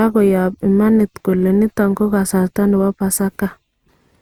koyaab imaniit kole niton ko kasarta nebo pasakaa.